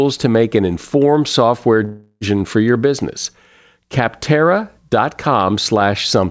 to make an informed software decision for your business. capterra.com slash